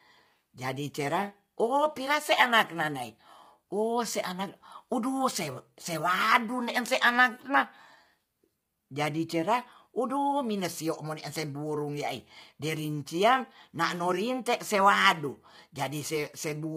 jadi tera o pirase na nak nae ose anak uduh ser seradu ne se anak odo sel sewadu ne'en se anak na jadi cera uduh minasio moni se burung iya'i gerincia nano rinte sewadu jadi se seburung